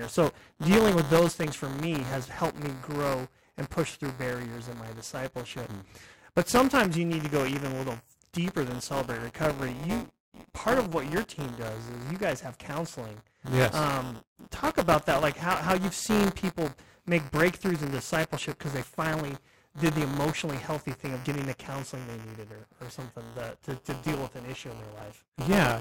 So dealing with those things for me has helped me grow and push through barriers in my discipleship. Mm. But sometimes you need to go even a little deeper than celebrate recovery. You part of what your team does is you guys have counseling. Yes. Um, talk about that, like how how you've seen people make breakthroughs in discipleship because they finally did the emotionally healthy thing of getting the counseling they needed or, or something to, to deal with an issue in their life. Yeah,